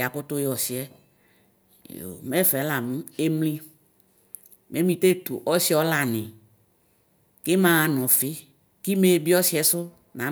yakʋtʋ yɔsiɛ yo mɛ ɛfala mʋ emli mɛ mitetʋ ɔsiɛ ɔlani kimaxa nʋ ɔfi kimebie ɔsiɛ sʋ namɛ